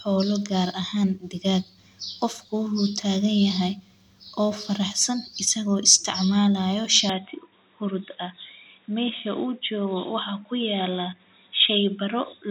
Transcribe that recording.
xola sitha gar ahan digag isaga oo isticmalaya sharti ber ah